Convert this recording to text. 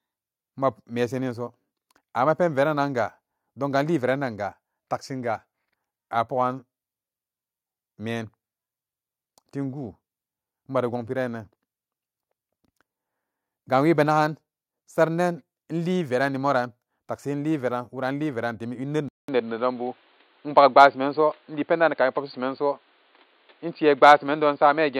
ma meseninso amma pen verananga donga inli ueran dengu tukshin ga a pogan meen timguu made gong pirenan gawibenagan sarenan inli verani moran taksin inli veran wuran inliveran dim nnet nedonbu inbak baseman inditka epek semanso inte'a bua seman don insame